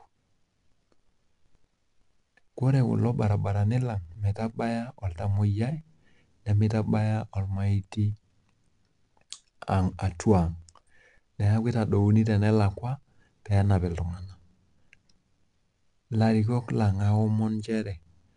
Kore kulo baribarani lang, mitabaya oltamwoyiai nemitabaya olmaitiy atwa ang'. Neeku itadouni tenelakwa peenap iltung'anak. Ilarikok lang, aomon nchere